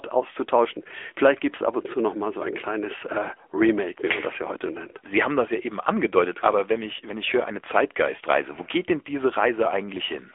auszutauschen. Vielleicht gibt es ab und zu noch mal so ein kleines äh, Remake, wie man das ja heute nennt. Sie haben das ja eben angedeutet, aber wenn ich, wenn ich höre eine Zeitgeistreise, wo geht denn diese Reise eigentlich hin?